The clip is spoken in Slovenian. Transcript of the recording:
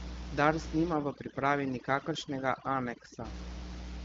Dars nima v pripravi nikakršnega aneksa.